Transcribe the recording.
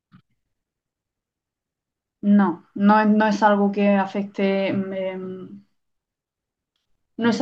No, no, es- no es algo que afecte. mm, em, No es